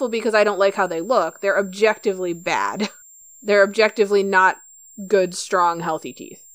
because I don't like how they look. They're objectively bad. They're objectively not good, strong, healthy teeth